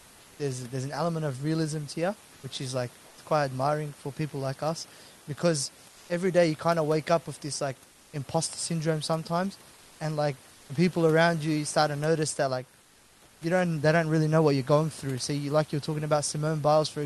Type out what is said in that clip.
there's there's an element of realism to you, which is like it's quite admiring for people like us, because every day you kind of wake up with this like imposter syndrome sometimes, and like and people around you, you start to notice that like you don't they don't really know what you're going through. So you like you're talking about Simone Biles, for